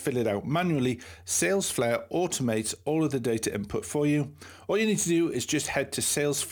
fill it out manually, Salesflare automates all of the data input for you. All you need to do is just head to